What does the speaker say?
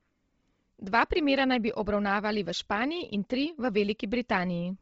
Dva primera naj bi obravnavali v Španiji in tri v Veliki Britaniji.